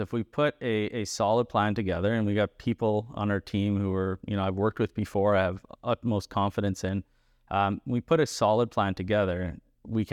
if we put a, a solid plan together and we got people on our team who are, you know, I've worked with before, I have utmost confidence in, um, we put a solid plan together, we can